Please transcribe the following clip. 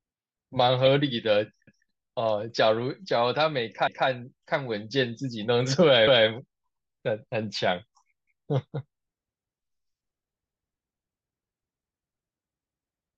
蛮合理的。哦，假如假如他没看看文件自己弄出来，很很强。